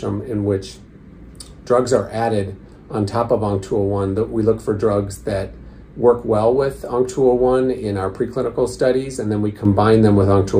in which drugs are added on top of ONC201 that we look for drugs that work well with ONC201 in our preclinical studies, and then we combine them with ONC201